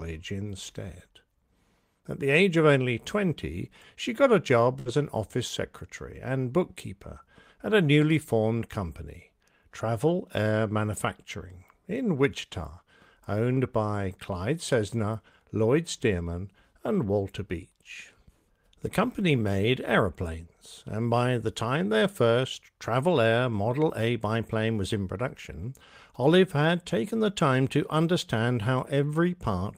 College instead. At the age of only 20, she got a job as an office secretary and bookkeeper at a newly formed company, Travel Air Manufacturing, in Wichita, owned by Clyde Cessna, Lloyd Stearman, and Walter Beech. The company made aeroplanes, and by the time their first Travel Air Model A biplane was in production, Olive had taken the time to understand how every part